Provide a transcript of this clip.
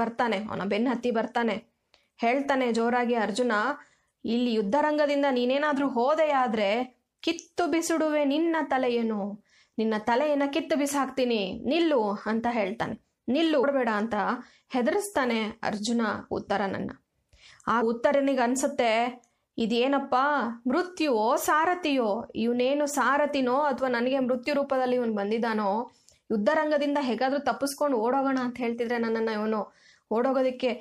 ಬರ್ತಾನೆ ಅವನ ಬೆನ್ ಹತ್ತಿ ಬರ್ತಾನೆ ಹೇಳ್ತಾನೆ ಜೋರಾಗಿ ಅರ್ಜುನ ಇಲ್ಲಿ ಯುದ್ಧರಂಗದಿಂದ ನೀನೇನಾದರೂ ಹೋದೆಯಾದರೆ ಕಿತ್ತು ಬಿಸಿಡುವೆ ನಿನ್ನ ತಲೆಯೇನು ನಿನ್ನ ತಲೆಯನ್ನು ಕಿತ್ತು ಬಿಸಾಕ್ತೀನಿ ನಿಲ್ಲು ಅಂತ ಹೇಳ್ತಾನೆ ನಿಲ್ಲು ಓಡಬೇಡ ಅಂತ ಹೆದರಿಸ್ತಾನೆ ಅರ್ಜುನ ಉತ್ತರನನ್ನ ಆಗ ಉತ್ತರನಿಗೆ ಅನಿಸುತ್ತೆ ಇದೇನಪ್ಪ ಮೃತ್ಯುವೋ ಸಾರಥಿಯೋ ಇವನೇನು ಸಾರಥಿನೋ ಅಥವಾ ನನಗೆ ಮೃತ್ಯು ರೂಪದಲ್ಲಿ ಇವನು ಬಂದಿದ್ದಾನೋ ಯುದ್ಧರಂಗದಿಂದ ಹೇಗಾದರೂ ತಪ್ಪಿಸ್ಕೊಂಡು ಓಡೋಗೋಣ ಅಂತ ಹೇಳ್ತಿದ್ರೆ ನನ್ನನ್ನು ಇವನು ಓಡೋಗೋದಕ್ಕೆ